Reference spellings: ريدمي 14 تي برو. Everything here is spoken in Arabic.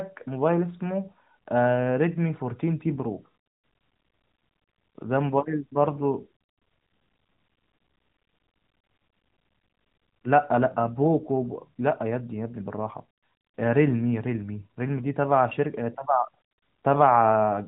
عندك موبايل اسمه آه، ريدمي 14 تي برو ده موبايل برضو لا لا بوكو بو... لا يا ابني يا ابني بالراحه آه، ريلمي ريلمي ريلمي دي تبع شركه تبع تبع